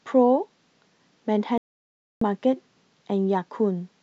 Silkpro Manhattan Market and Ya Kun